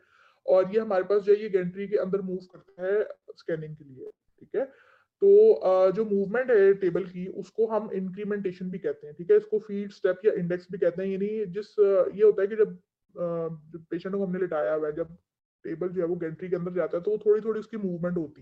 और ये हमारे पास जो है ये गेंट्री के अंदर मूव करता है स्कैनिंग के लिए ठीक है तो जो मूवमेंट है टेबल की उसको हम इंक्रीमेंटेशन भी कहते हैं ठीक है इसको फीड स्टेप या इंडेक्स भी कहते हैं यानी जिस ये होता है कि जब पेशेंट को हमने लिटाया हुआ है जब टेबल जो है वो गेंट्री के अंदर जाता है तो वो थोड़ी थोड़ी उसकी मूवमेंट होती